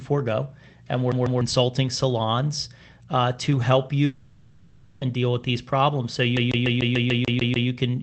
124Go and we're consulting salons uh, to help you and deal with these problems. So you can